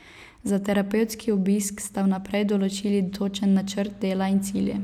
Za terapevtski obisk sta vnaprej določili točen načrt dela in cilje.